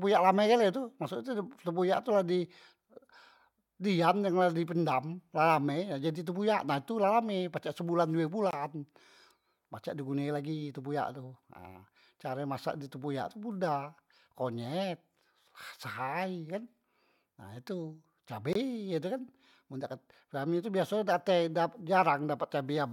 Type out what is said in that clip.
tempuyak lame gale tu maksude tempuyak tu la di dian yang la di pendam la lame jadi tempuyak ha tu la lame pacak sebulan due bulan pacak di gune lagi tempuyak tu nah, care masak tempuyak tu ye mudah, konyet, sehai kan ha itu cabe ye tu kan men dak kat, kami tu biasonye dak tek ap jarang dapat cabe